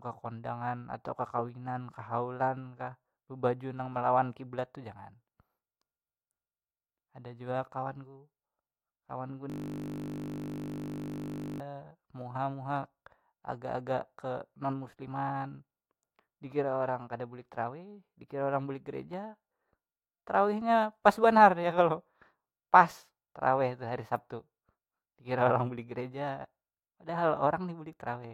kekondangan atau ke kawinan ke haulan kah bebaju nang melawan kiblat tu jangan ada jua kawanku, kawanku kameja muha muha agak agak ke non musliman dikira orang kada bulik taraweh dikira orang bulik gereja tarawehnya pas banar ya kalo pas taraweh tu hari sabtu dikira orang bulik gereja padahal orang ni bulik taraweh.